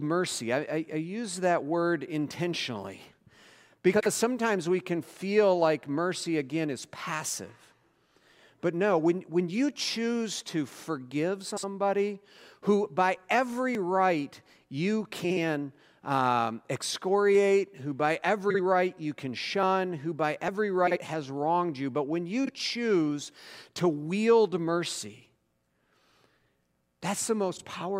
mercy. I, I, I, use that word intentionally because sometimes we can feel like mercy, again, is passive. But no, when, when you choose to forgive somebody who, by every right, you can um, excoriate, who by every right you can shun, who by every right has wronged you. But when you choose to wield mercy, that's the most powerful